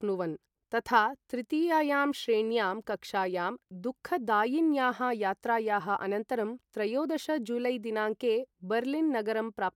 प्राप्नुवन्, तथा तृतीयायां श्रेण्यां कक्षायाम् दुःखदायिन्याः यात्रायाः अनन्तरं, त्रयोदश जुलै दिनाङ्के बर्लिन् नगरं